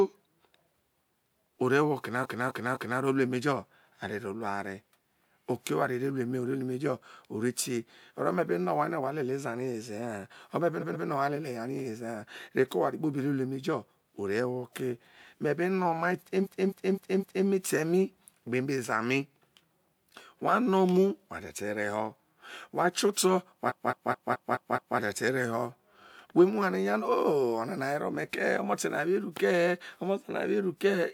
ore wo oke no̱ a ro ru emejo̱ a ro ru eware oke oware ore ru ru emejo̱ u re te oro̱no̱ me̱ be le owhai ijo wa lele eza ri weze haha orono me bi le owhai no wa lele eya ri weze haha reko̱ oware kpobi u re wo oke me be ne̱owhai emete̱ ini gbe emeza mi wa no wa te te reho̱ wa joto̱ wa te̱ te reho̱ who mu wane nya no̱ o onana were ome̱ ke̱ he̱ o̱mo̱te̱ na weru ke̱ he̱ o̱mo̱te̱ na weru ke̱he̱